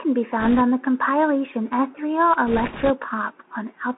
can be found on the compilation Ethereal Electro Pop on